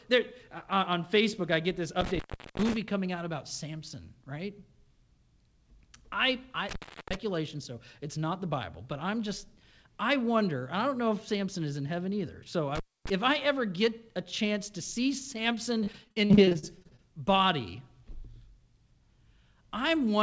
There, uh, on Facebook, I get this coming out about Samson, right? I, I speculation, so it's not the Bible, but I'm just I wonder. I don't know if Samson is in heaven either. So I, if I ever get a chance to see Samson in his body, I'm